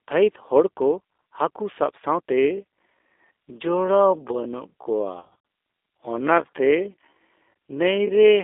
ᱛᱷᱟᱭᱤᱛ ᱦᱚᱲ ᱠᱚ ᱦᱟᱠᱳ ᱥᱟᱵ ᱥᱟᱣᱛᱮ ᱡᱚᱲᱟᱣ ᱵᱟᱹᱱᱩᱜ ᱠᱳᱣᱟ, ᱚᱱᱟᱛᱮ ᱱᱟᱹᱭᱨᱮ